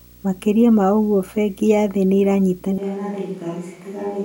Makĩria ma ũguo, Bengi ya Thĩ nĩ ĩranyitanĩra na thirikari citiganĩte